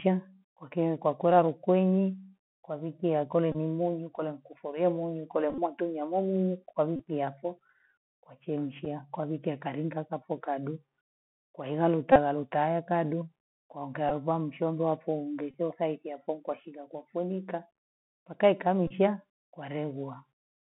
kwakiu kwa kulala kwenyu, kwa viki yakole nimbaa yenyu kula kunfa, lyamangi ikole mmatunya magumu, kwa vipia yako wachemsha, kwa viki yakalinga papokado, kwa hila litawaletawale kado, kwaongea uva mshondo afu ungize kale kyasonko washila kwa fenika, takae ikamidjya kwalegwa,